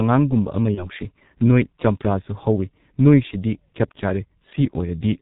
ꯆꯉꯥꯡꯒꯨꯝꯕ ꯑꯃ ꯌꯥꯎꯁꯦ ꯅꯣꯏ ꯆꯝꯄ꯭ꯔꯥꯁꯨ ꯍꯧꯋꯦ ꯅꯣꯏ ꯁꯤꯗꯤ ꯆꯞ ꯆꯥꯔꯦ ꯁꯤ ꯑꯣꯏꯔꯗꯤ